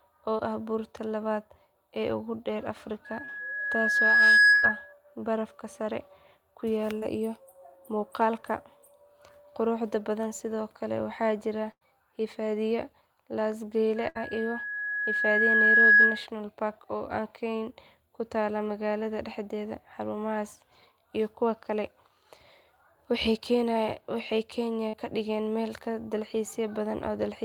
oo ah buurta labaad ee ugu dheer afrika taasoo caan ku ah barafka sare ku yaalla iyo muuqaalka quruxda badan sidoo kale waxaa jira hifadhiya laas geele iyo hifadhiya nairobi national park oo ah kayn ku taalla magaalada dhexdeeda xarumahaas iyo kuwa kale waxay kenya ka dhigaan meel ay dalxiisayaal badan u dalxiis